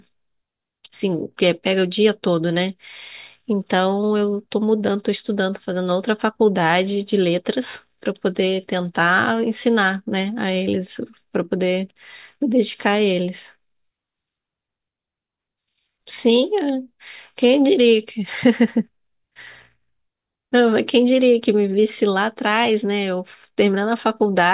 assim, que é, pega o dia todo, né? Então eu tô mudando, tô estudando, fazendo outra faculdade de letras para poder tentar ensinar, né, a eles, para poder me dedicar a eles. Sim, é. quem diria? Não, mas quem diria que me visse lá atrás, né? Eu terminando a faculdade,